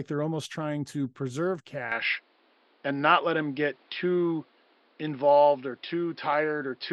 they're almost trying to preserve cash and not let him get too involved or too tired or